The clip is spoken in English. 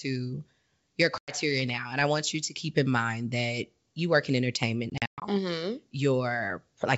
to your criteria now? And I want you to keep in mind that you work in entertainment now. Mm-hmm. Your, like